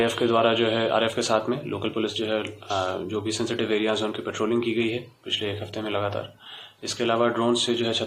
RF के द्वारा जो है आरएफ के साथ में लोकल पुलिस जो है जो भी सेंसिटिव एरियाज है उनकी पेट्रोलिंग की गई है पिछले एक हफ्ते में लगातार इसके अलावा ड्रोन से जो है